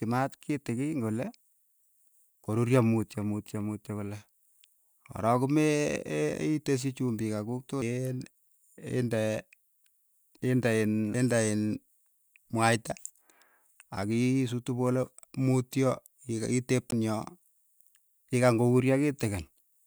maat kitikiin kole ko ruryo mutyo mutyo mutyo kole korook ko mee iteshi chumbik kakuuk tutikin. een indee inde iin inde iin mwaita akii sutu pole mutyo ike itepte yoo ikany kouryo kitikin